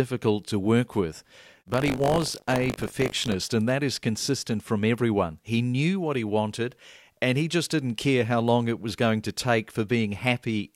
difficult to work with, but he was a perfectionist, and that is consistent from everyone. He knew what he wanted, and he just didn't care how long it was going to take for being happy